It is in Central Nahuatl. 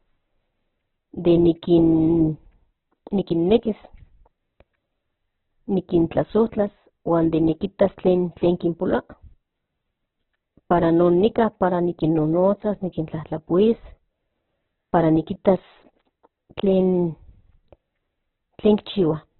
de nikinnekis nikintlazojtlas huan de nikijtas tlen polua para non nika para nonozhas para kintlapuis para nikitas tlen chihuas